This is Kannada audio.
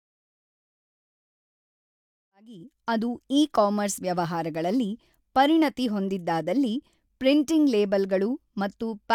ಫುಲ್‌ಫಿಲ್‌ಮೆಂಟ್ ಪ್ಲಾಟ್‌ಫಾರ್ಮ್, ವಿಶೇಷವಾಗಿ ಅದು ಇ-ಕಾಮರ್ಸ್ ವ್ಯವಹಾರಗಳಲ್ಲಿ ಪರಿಣತಿ ಹೊಂದಿದ್ದಾದಲ್ಲಿ, ಪ್ರಿಂಟಿಂಗ್ ಲೇಬಲ್‌ಗಳು ಮತ್ತು